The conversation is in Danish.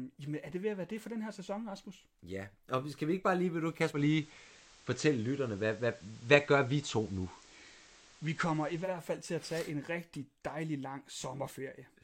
jamen, er det ved at være det for den her sæson, Rasmus? Ja, og skal vi ikke bare lige, vil du Kasper lige fortælle lytterne, hvad, hvad, hvad gør vi to nu? Vi kommer i hvert fald til at tage en rigtig dejlig lang sommerferie.